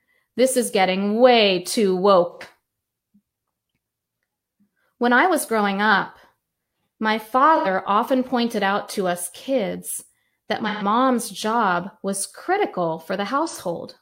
this is getting way too woke. When I was growing up, my father often pointed out to us kids that my mom's job was critical for the household.